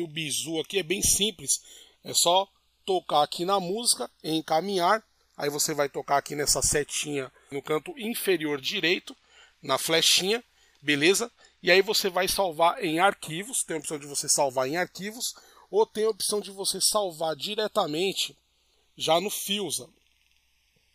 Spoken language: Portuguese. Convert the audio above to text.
o bizu aqui, é bem simples. É só tocar aqui na música, encaminhar Aí você vai tocar aqui nessa setinha no canto inferior direito, na flechinha, beleza? E aí você vai salvar em arquivos, tem a opção de você salvar em arquivos, ou tem a opção de você salvar diretamente já no Fusa.